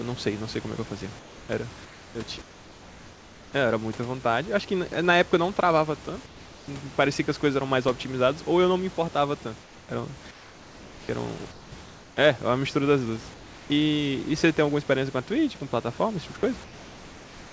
não sei, não sei como é que eu fazia. Era. Eu É, Era muita vontade. Acho que na na época eu não travava tanto. S- Parecia que as coisas eram mais optimizadas, ou eu não me importava tanto. Era, um- acho que era um. É, uma mistura das duas. E, e você tem alguma experiência com a Twitch, com plataforma, esse tipo de coisa?